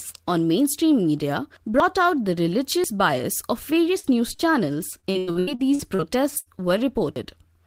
on mainstream media brought out the religious bias of various news channels in the way these protests were reported.